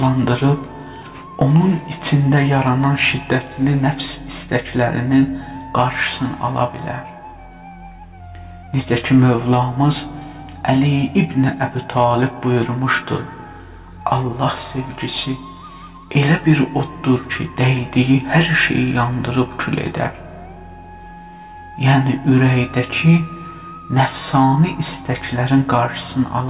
paklandırıb, onun içində yaranan şiddətli nəfs istəklərinin qarşısını ala bilər. Necə ki Mövlamız Əli ibn Əbi Talib buyurmuşdur: Allah sevgisi elə bir oddur ki, dəydiyi hər şeyi yandırıb kül edər. Yəni ürəkdəki nəfsani istəklərin qarşısını